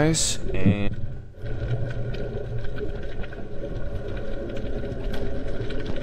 guys. And